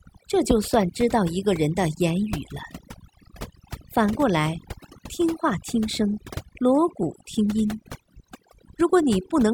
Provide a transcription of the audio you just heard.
这就算知道一个人的言语了。反过来，听话听声，锣鼓听音。如果你不能